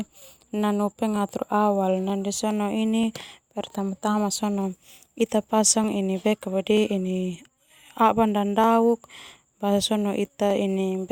Nanu pengatur awal ndia sona ita pasang abas dadauk